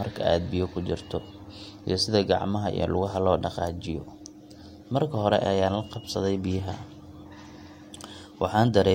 marka aad biyo ku jirto, iyo sida gacmaha iyo lugaha loo dhaqaajiyo. Mar hore ayaan la qabsaday biyaha, waxaana dareemay